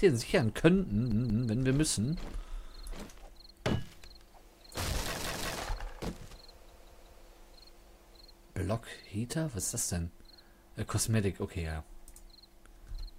sichern könnten, wenn wir müssen. Block Heater? Was ist das denn? Äh, Cosmetic, okay, ja.